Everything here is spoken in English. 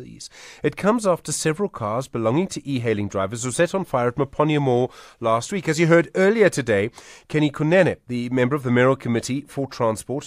It comes after several cars belonging to e hailing drivers were set on fire at Maponya Mall last week. As you heard earlier today, Kenny Kunene, the member of the Mayoral Committee for Transport